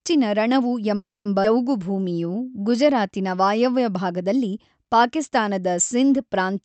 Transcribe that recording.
ಕಚ್ಚಿನ ರಣವು ಎಂಬ ಜೌಗುಭೂಮಿಯು ಗುಜರಾತಿನ ವಾಯವ್ಯ ಭಾಗದಲ್ಲಿ ಪಾಕಿಸ್ತಾನದ ಸಿಂಧ್ ಪ್ರಾಂತ್ಯದ